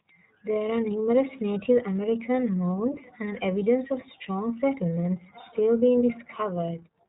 There are numerous Native American Mounds and evidence of strong settlements still being discovered.